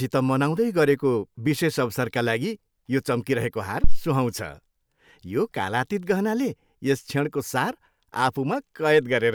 मनाउँदै गरेको विशेष अवसरका लागि यो चम्किरहेको हार सुहाउँछ, यो कालातीत गहनाले यस क्षणको सार आफूमा कैद गरेर